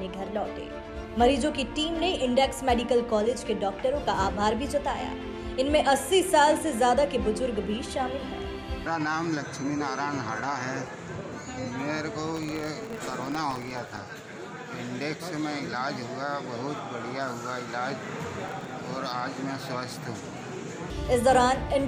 घर लौटे मरीजों की टीम ने इंडेक्स मेडिकल कॉलेज के डॉक्टरों का आभार भी जताया इनमें 80 साल से ज़्यादा के बुजुर्ग भी शामिल हैं मेरा नाम लक्ष्मी नारायण हाड़ा है मेरे को ये कोरोना हो गया था इंडेक्स में इलाज हुआ बहुत बढ़िया हुआ इलाज और आज मैं स्वस्थ हूँ इस दौरान